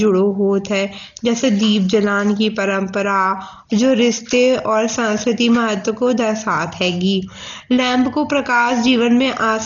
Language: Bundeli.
जुड़ा होता है। जैसे दीप जलाने की परम्परा। जो रिश्ते और सांस्कृतिक महत्व को दर्शाती है। लैंप को प्रकाश, जीवन में